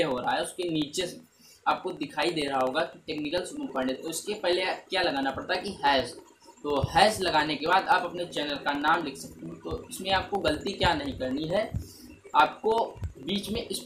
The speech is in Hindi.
हो रहा है उसके नीचे आपको दिखाई दे रहा होगा कि टेक्निकल सुपर पांडे तो इसके पहले क्या लगाना पड़ता है कि हैश तो हैश लगाने के बाद आप अपने चैनल का नाम लिख सकते हो तो इसमें आपको गलती क्या नहीं करनी है आपको बीच में